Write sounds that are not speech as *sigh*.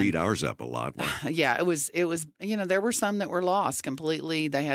beat ours up a lot. *laughs* Yeah, it was it was you know there were some that were lost completely. They had